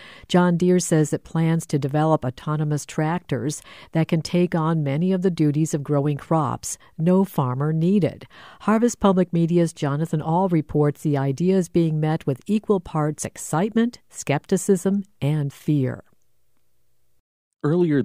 John Deere says it plans to develop autonomous tractors that can take on many of the duties of growing crops, no farmer needed. Harvest Public Media's Jonathan Ahl reports the idea is being met with equal parts excitement, skepticism, and fear. Earlier